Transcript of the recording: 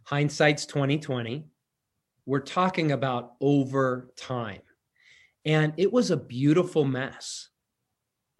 hindsight's 2020. We're talking about over time. And it was a beautiful mess.